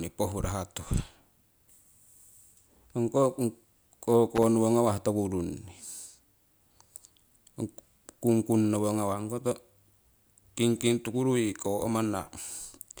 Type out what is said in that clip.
poohurah tuhah. Ong koh o'ko nowo ngawah toku runnii ong kungkung nowo ngawah. Kingking tukuru yii koo'mana